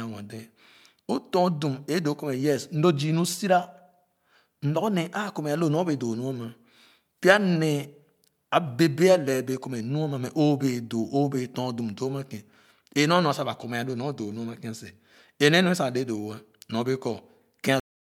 a nwa-dee o trr dum é doo kɔ me yes lu zii lu sura lorgor nee a kɔ me alo nyorbee doo nu a ma pya nee a bẽẽbẽẽ a lee bẽẽ kɔ me nu a ma o bee doo o bee. tɔr dum doo ama ken é nɔr a nua saba kɔ me alo nɔr doo nu ama ken seh énu a nua sa a lee doo-wa nyorbee kɔ kèn alo